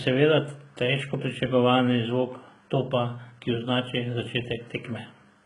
seveda težko pričakovani zvok topa, ki označi začetek tekme.